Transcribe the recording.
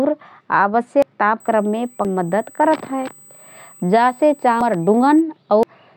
आवश्यक तापक्रममे मद्दत करत हए । जासे चामर डुँगन